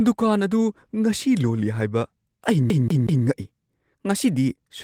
ꯗꯨꯀꯥꯟ ꯑꯗꯨ ꯉꯁꯤ ꯂꯣꯜꯂꯤ ꯍꯥꯏꯕ ꯑꯩ ꯉꯛꯏ! ꯉꯁꯤꯗꯤ